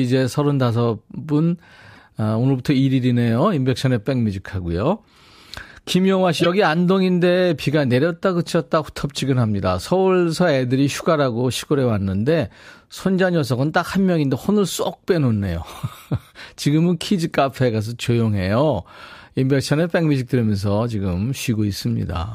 이제 35분, 아, 오늘부터 1일이네요. 인백션의 백뮤직 하고요. 김영화 씨, 여기 안동인데 비가 내렸다 그쳤다 후텁지근합니다. 서울서 애들이 휴가라고 시골에 왔는데 손자 녀석은 딱 한 명인데 혼을 쏙 빼놓네요. 지금은 키즈 카페에 가서 조용해요. 인백션의 백뮤직 들으면서 지금 쉬고 있습니다.